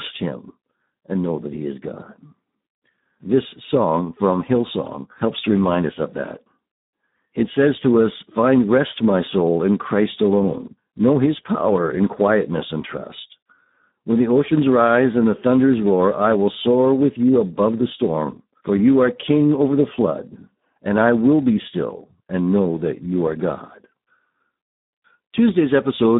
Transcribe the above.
him and know that he is God. This song from Hillsong helps to remind us of that. It says to us, Find rest, my soul, in Christ alone. Know his power in quietness and trust. When the oceans rise and the thunders roar, I will soar with you above the storm, for you are king over the flood, and I will be still and know that you are God. Tuesday's episode